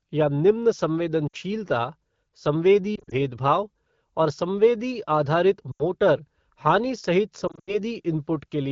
या निम्न संवेदनशीलता, संवेदी भेदभाव, और संवेदी आधारित मोटर हानि सहित संवेदी इनपुट के